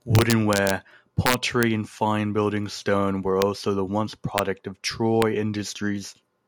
Wooden-ware, pottery and fine building stone were also once the products of Troy industries.